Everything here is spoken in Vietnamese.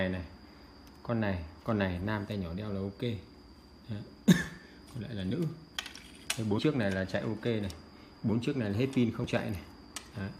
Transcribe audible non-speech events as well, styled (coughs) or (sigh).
này này con này con này nam tay nhỏ đeo là ok (coughs) lại là nữ cái bốn chiếc này là chạy ok này bốn chiếc này là hết pin không chạy này Đấy.